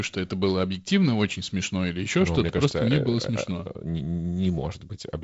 что это было объективно очень смешно или еще ну, что-то, просто кажется, мне э, было э, смешно. Э, не, может быть